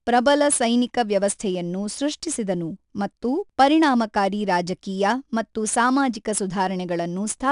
ಪ್ರಬಲ ಸೈನಿಕ ವ್ಯವಸ್ಥೆಯನ್ನು ಸೃಷ್ಟಿಸಿದನು ಮತ್ತು ಪರಿಣಾಮಕಾರಿ ರಾಜಕೀಯ ಮತ್ತು ಸಾಮಾಜಿಕ ಸುಧಾರಣೆಗಳನ್ನು